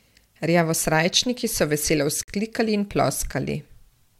Rjavosrajčniki so veselo vzklikali in ploskali.